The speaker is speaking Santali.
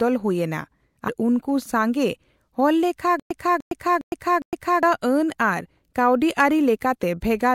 ᱵᱚᱫᱚᱞ ᱦᱩᱭ ᱮᱱᱟ ᱩᱱᱠᱩ ᱥᱟᱜᱮᱸ ᱦᱚᱲᱞᱮᱠᱷᱟ ᱥᱟᱣᱛᱟᱼᱟᱱ ᱟᱨ ᱠᱟᱹᱣᱰᱤᱟᱹᱨᱤ ᱞᱮᱠᱟᱛᱮ ᱵᱷᱮᱜᱟᱨ